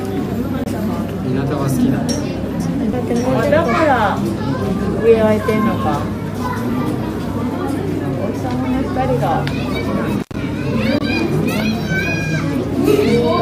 だら上開いてんのか。